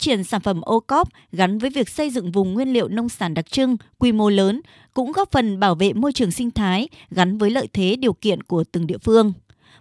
triển sản phẩm ô cóp gắn với việc xây dựng vùng nguyên liệu nông sản đặc trưng, quy mô lớn, cũng góp phần bảo vệ môi trường sinh thái gắn với lợi thế điều kiện của từng địa phương.